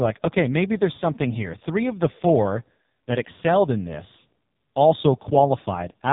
like, okay, maybe there's something here. Three of the four that excelled in this also qualified out